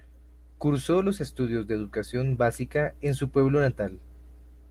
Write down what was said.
Cursó los estudios de educación básica en su pueblo natal.